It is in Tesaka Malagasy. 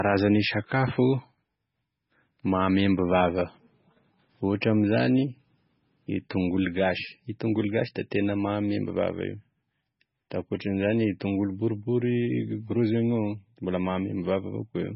Karazan'e sakafo maha membo vava, ohatra amizany e tongolo gasy, e tongolo gasy da tena maha membo vava io, da akoatrin'izany e tongolo boribory gros oignon, mbola maha membo vava avao koa io.